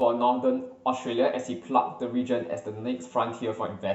for Northern Australia as he plugged the region as the next frontier for